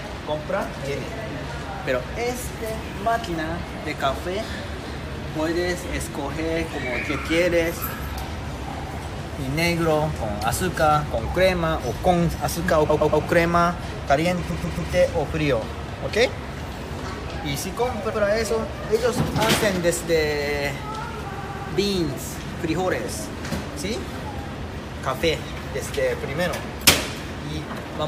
Compra, tiene. Pero esta máquina de café puedes escoger como que quieres y negro con azúcar con crema o con azúcar o crema caliente o frío ¿ok? Y si compra eso, ellos hacen desde beans, frijoles, ¿sí? Café, desde primero. Y